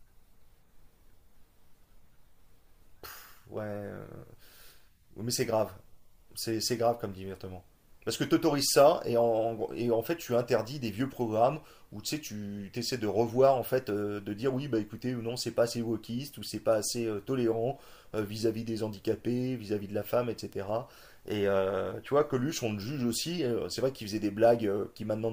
Ouais, euh, mais c'est grave. C'est c'est grave comme divertement. Parce que t'autorises ça et en, et en fait tu interdis des vieux programmes où tu sais tu essaies de revoir en fait euh, de dire oui bah écoutez ou non c'est pas assez wokiste ou c'est pas assez euh, tolérant euh, vis-à-vis des handicapés, vis-à-vis de la femme etc. Et euh, tu vois Coluche on le juge aussi, euh, c'est vrai qu'il faisait des blagues euh, qui maintenant